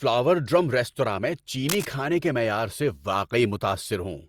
Flower Drum ریستوراں میں چینی کھانے کے معیار سے واقعی متاثر ہوں۔